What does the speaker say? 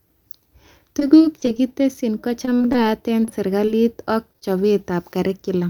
Tuguk chekitesyi kochadaat eng serikalit ak chobetab curriculum